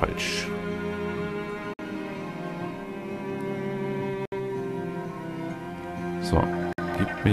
falsch. mir